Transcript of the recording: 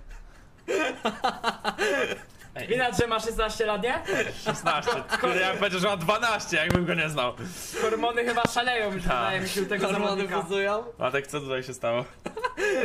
Widać, że ma 16 lat, nie? 16. Kurde, jak będzie, że ma 12, jakbym go nie znał. Hormony chyba szaleją, już tak. wydaje mi się, tego Hormony zawodnika. buzują. co tutaj się stało?